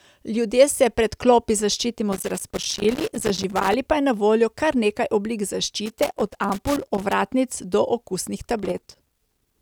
Ljudje se pred klopi zaščitimo z razpršili, za živali pa je na voljo kar nekaj oblik zaščite, od ampul, ovratnic, do okusnih tablet.